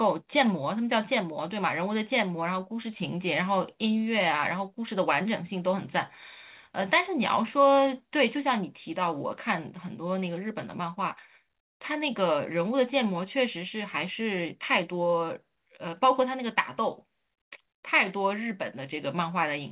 构、建模，他们叫建模，对吗？人物的建模，然后故事情节，然后音乐啊，然后故事的完整性都很赞。呃，但是你要说对，就像你提到，我看很多那个日本的漫画，它那个人物的建模确实是还是太多。呃，包括他那个打斗，太多日本的这个漫画的影